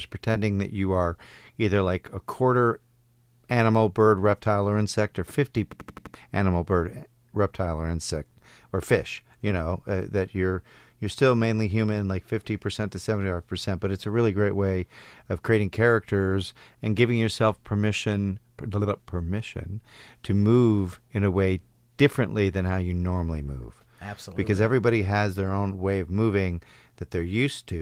pretending that you are either like a quarter animal, bird, reptile, or insect, or 50% animal, bird, eh, reptile, or insect, or fish. You know uh, that you're you're still mainly human, like 50% to 75%, but it's a really great way of creating characters and giving yourself permission permission to move in a way differently than how you normally move. Absolutely. Because everybody has their own way of moving that they're used